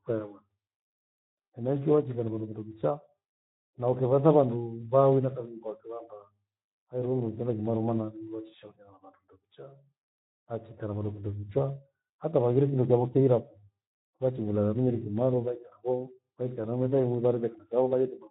woukae undike. Henaichio wachika na vandu kindo kichaa na ukivata vandu vawe na kathi ni vakilanda hairo rucha nakimarumana habiwaachicha luvea na vandu kindo kichaa, achikaa na vandu kindo kichaa hata wangire kindo chavo chehirapho vachimwi lagha mri Kimaro vaikae havo. Vaikaa na metha imwi varunge shingi zao vaighe